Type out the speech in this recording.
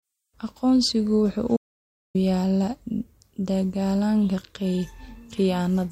Aqoonsigu waxa caawiyaa la dagaallanka khiyaanada.